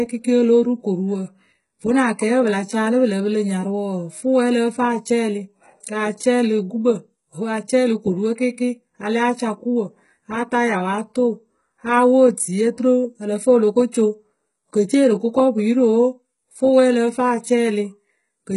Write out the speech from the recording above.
o lóo ru koruwǝ. Vonuŋ a kɛɛpǝ pɨ la caalɨ pɨ lǝ pɨlɨ nyarʊ wǝǝ, fʊʊwǝ wǝ́ ǝ lǝ́ǝ fǝ a cɛɛlɩ kǝ a cɛɛlɩ gukpǝ, acɛɛlɩ koruwe kɩɩkɩɩ a lɛ a ca kuwǝ. Ataa yawatoo. a wʊʊ otuie oturu ǝ lǝ fǝ o lo ko co wǝ ke ce wǝ ri gʊkɔpwirǝ o, fʊʊwe wǝ́ ǝ lǝ́ǝ fǝ a cɛɛlɩ. Wǝ ke